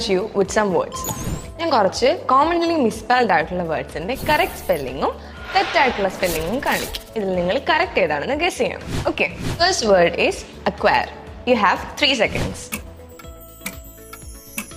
U with some words ഞാൻ കുറച്ച് commonly misspelled ആയിട്ടുള്ള വേർഡ്സിൻ്റെ കറക്റ്റ് സ്പെല്ലിങ്ങും തെറ്റായിട്ടുള്ള സ്പെല്ലിങ്ങും കാണിക്കും ഇതിൽ നിങ്ങൾ കറക്റ്റ് ഏതാണെന്ന് ഗസ് ചെയ്യണം okay first word is acquire you have three seconds